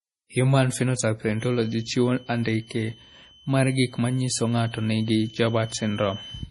Human Phenotype Ontology chiwo andike mar gik ma nyiso ni ng'ato nigi Joubert syndrome.